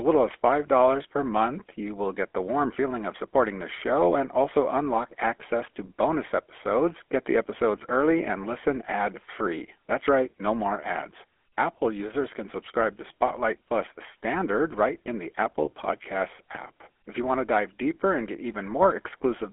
little as $5 per month, you will get the warm feeling of supporting the show and also unlock access to bonus episodes, get the episodes early, and listen ad free. That's right, no more ads. Apple users can subscribe to Spotlight Plus Standard right in the Apple Podcasts app. If you want to dive deeper and get even more exclusive